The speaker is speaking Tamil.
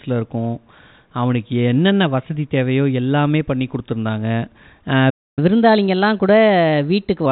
இருக்கும் அவனுக்கு என்னென்ன வசதி தேவையோ எல்லாமே பண்ணி கொடுத்துருந்தாங்க விருந்தாளிங்கெல்லாம் கூட வீட்டுக்கு